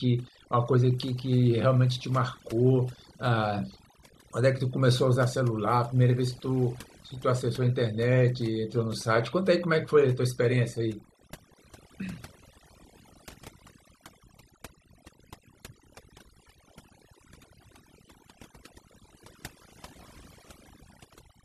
que uma coisa que, que realmente te marcou? Ah, quando é que tu começou a usar celular? A primeira vez que tu, que tu acessou a internet, entrou no site? Conta aí como é que foi a tua experiência aí.